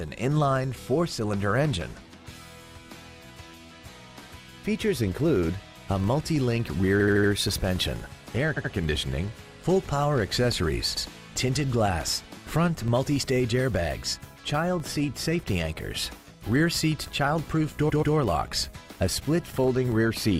an inline four-cylinder engine. Features include a multi-link rear suspension, air conditioning, full power accessories, tinted glass, front multi-stage airbags, child seat safety anchors, rear seat child-proof door locks, a split folding rear seat,